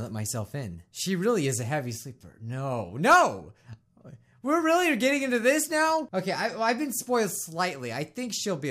let myself in. She really is a heavy sleeper. No, no! We're really getting into this now? Okay, I, have been spoiled slightly. I think she'll be